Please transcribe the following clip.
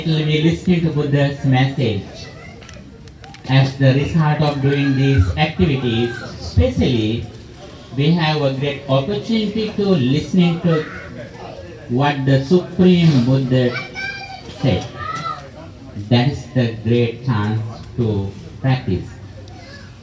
little we listen to Buddha's message as the result of doing these activities, especially we have a great opportunity to listening to what the Supreme Buddha said. That is the great chance to practice.